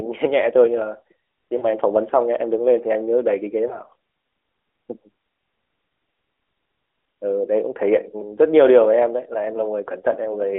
nhẹ nhẹ thôi như là khi mà em phỏng vấn xong nhá em đứng lên thì em nhớ đẩy cái ghế vào ừ, đấy cũng thể hiện rất nhiều điều với em đấy là em là một người cẩn thận em là một người